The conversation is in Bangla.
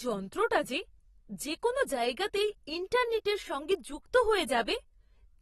যন্ত্রটা যে, যে কোনও জায়গাতেই ইন্টারনেটের সঙ্গে যুক্ত হয়ে যাবে